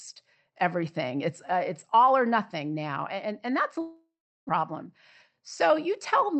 everything. It's uh, it's all or nothing now, and and that's a problem. So you tell